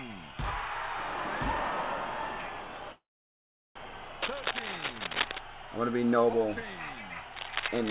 noble and actually let you